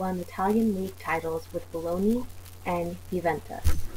won Italian league titles with Bologna and Juventus.